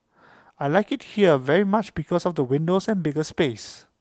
I Like IT here very much because of the windows and bigger space